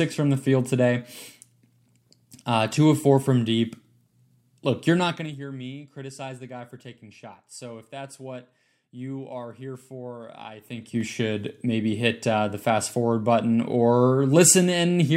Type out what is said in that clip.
six from the field today. Uh, two of four from deep. Look, you're not going to hear me criticize the guy for taking shots. So if that's what you are here for, I think you should maybe hit uh, the fast forward button or listen and